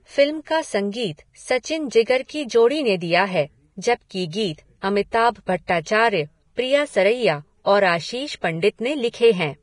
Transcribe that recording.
Film का संगीत सचिन जिगर की जोड़ी ने दिया है, जबकि गीत अमिताभ भट्टाचार्य, प्रिया सरैया और आशीष पंडित ने लिखे हैं।